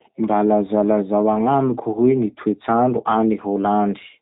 Mba lazalazao agnamiko hoe gny toetsandro agny Holandy?